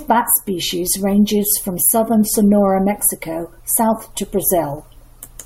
bat species ranges from southern Sonora, Mexico south to Brazil.